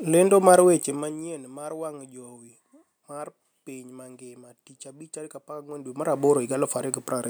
Lendo mar weche manyien mar wang jowi mar piny mangima tich abich 14/08/2020